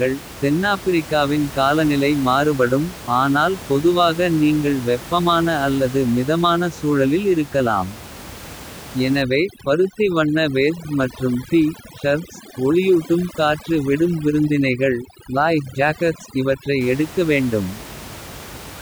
தென்னாப்பிரிக்காவின் காலநிலை மாறுபடும். ஆனால் பொதுவாக நீங்கள் வெப்பமான அல்லது. மிதமான சூழலில் இருக்கலாம் எனவே பருத்தி. வண்ண வேஸ்ட் மற்றும் டி ஷர்ட்ஸ் ஒளியூட்டும் காற்று. விடும் விருந்தினைகள் இவற்றை எடுக்க வேண்டும்.